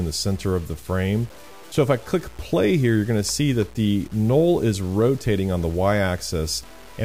the center of the frame. So if I click play here, you're gonna see that the null is rotating on the y-axis. And